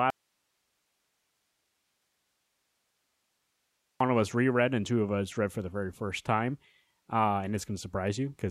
last one of us reread and two of us read for the very first time. Uh, and it's going to surprise you because